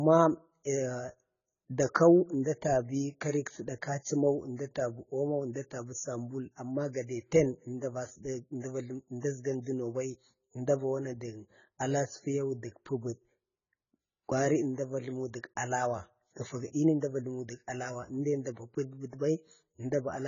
ama dakau əmda tabi karek səda kachimau. ʒmda tabi omo əmda tabi sambul. amma ga daten əmda va səda. əmda əsga ənduno bai, əmda va jləmə wana du kalasfu yau dək pəbət. kwari əmda jlumu dək alawa, gafa gadina əmda va jlumu dək alawa indai ənda ba pəbat bai, əmda ba